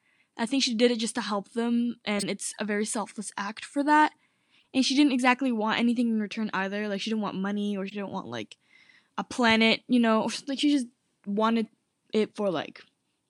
I think she did it just to help them, and it's a very selfless act for that. And she didn't exactly want anything in return either. Like, she didn't want money, or she didn't want, like, a planet, you know, or something. She just wanted it for, like,